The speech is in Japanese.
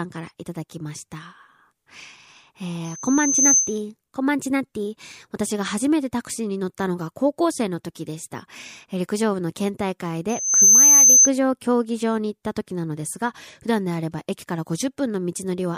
んからいただきました。えー、こんばんちなってぃ。こんばんちなって私が初めてタクシーに乗ったのが高校生の時でした。陸上部の県大会で熊谷陸上競技場に行った時なのですが、普段であれば駅から50分の道のりを